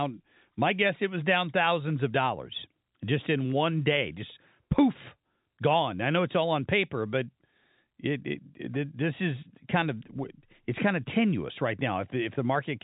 my guess it was down thousands of dollars just in one day, just poof, gone. I know it's all on paper, but it, it, it, this is kind of it's kind of tenuous right now if the, if the market